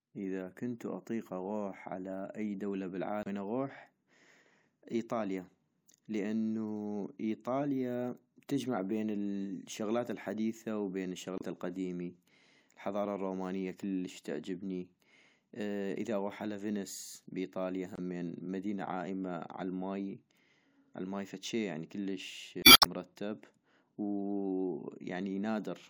اذا كنتو اطيق اغوح على اي دولة بالعالم وين اغوح ؟ ايطاليا - لانو ايطاليا تجمع بين الشغلات الحديثة والشغلات القديمي -الحضارة الرومانية كلش تعجبني - اذا اغوح على فينيس بايطاليا همين مدينة عائمة عالمي- عالماي، فد شي كلش مرتب ووويعني نادر